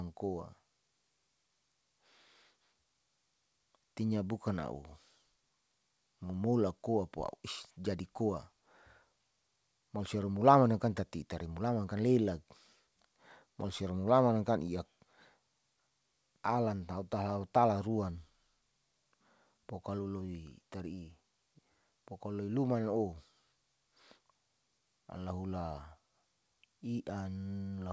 koa artinya bukan a'u mumola koa po a'u is jadi koa mausi ri mulaman tati ita remulam lelak mausia remulaman iyak alan tau tahutala ruan pokalo lohi itari pokalo loi luman oh alahula ian,